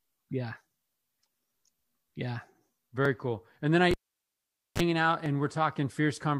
Yeah. Yeah. Very cool. And then I hanging out and we're talking fierce